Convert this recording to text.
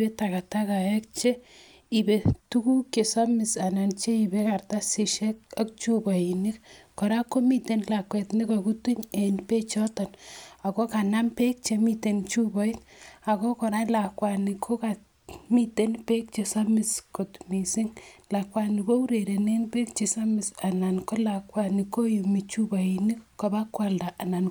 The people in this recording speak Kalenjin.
takatakek cheipe tuguk chesamis anan cheipe karatasisiek ak chupainik. Kora komitei lakwet ne kakutuny eng beecheto ako kanam beek chemiten eng chupait ako kora lakwani kokamiten beek che samis kot mising. Lakwani kourerenen beek che samis anan ko lakwani koyumi chupainik kopakwalda anan